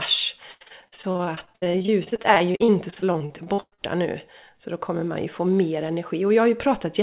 mars. Så att eh, ljuset är ju inte så långt borta nu. Så då kommer man ju få mer energi. Och jag har ju pratat